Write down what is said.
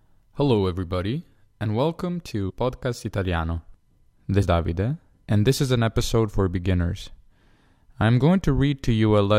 Hello, everybody, and welcome to Podcast Italiano. This is Davide, and this is an episode for beginners. I'm going to read to you a